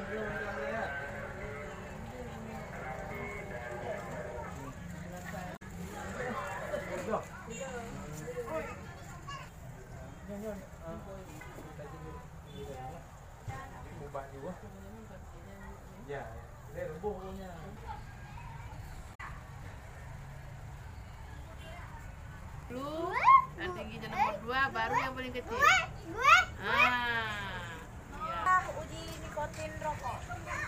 you. ya, ya. ini rebo pokoknya dulu yang tinggi nomor dua baru yang paling kecil ah iya. uji nikotin rokok